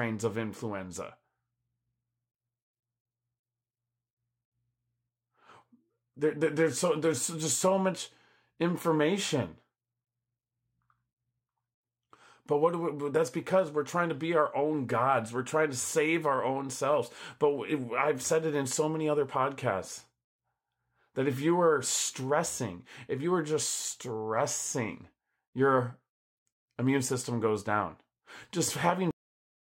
strains of influenza. there, there, there's so there's just so much information. But what we, that's because we're trying to be our own gods. We're trying to save our own selves. But it, I've said it in so many other podcasts that if you were stressing, if you were just stressing, your immune system goes down. Just having